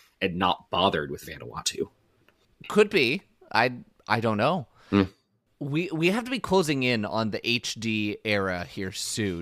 and not bothered with Vanuatu. Could be. I I don't know. Mm. We we have to be closing in on the HD era here soon.